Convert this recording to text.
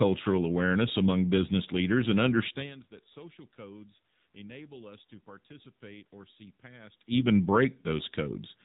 cultural awareness among business leaders and understands that social codes enable us to participate or see past even break break those codes.